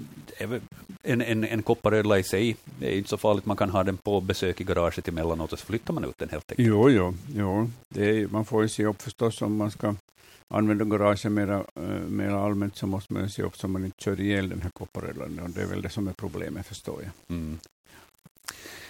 en, en, en kopparödla i sig det är inte så farligt. Man kan ha den på besök i garaget emellanåt och så flyttar man ut den helt enkelt. Jo, jo, jo. Är, man får ju se upp förstås om man ska använda garaget eh, mera, allmänt så måste man se upp så man inte kör ihjäl den här kopparödlan. det är väl det som är problemet förstår jag. Mm.